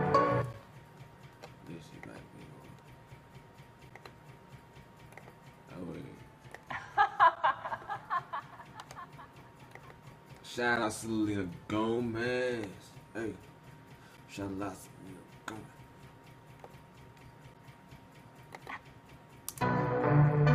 Selena Gomez. Hey, shout out